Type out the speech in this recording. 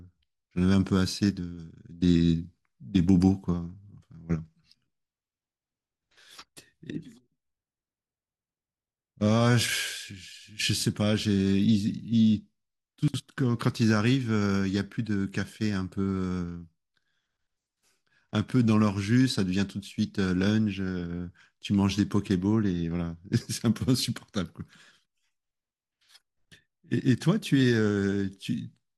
j'en avais un peu assez de, des, des bobos, quoi. Enfin, voilà. Et- ah, je, je- je sais pas, j'ai, ils, ils- tous, quand, quand ils arrivent, euh, il y a plus de café un peu, euh, un peu dans leur jus, ça devient tout de suite euh, lunch, euh, tu manges des Pokéballs et voilà, c'est un peu insupportable, quoi. Et, et toi, tu es, euh, tu,